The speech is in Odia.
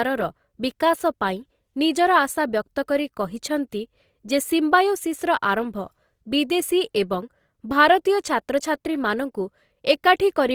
ବିକାଶ ପାଇଁ ନିଜର ଆଶା ବ୍ୟକ୍ତ କରି କହିଛନ୍ତି, ଯେ, ସିମ୍ବାୟୋସିସ୍‌ର ଆରମ୍ଭ ବିଦେଶୀ ଏବଂ ଭାରତୀୟ ଛାତ୍ରଛାତ୍ରୀମାନଙ୍କୁ ଏକାଠି କରିବା